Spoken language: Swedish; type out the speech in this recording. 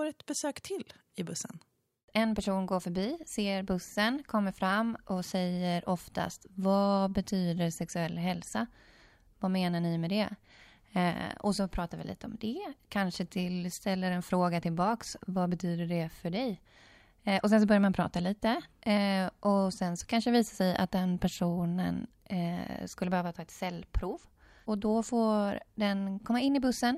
ett besök till i bussen? En person går förbi, ser bussen, kommer fram och säger oftast Vad betyder sexuell hälsa? Vad menar ni med det? Eh, och så pratar vi lite om det. Kanske till, ställer en fråga tillbaks. Vad betyder det för dig? Eh, och sen så börjar man prata lite. Eh, och sen så kanske det visar sig att den personen eh, skulle behöva ta ett cellprov. Och då får den komma in i bussen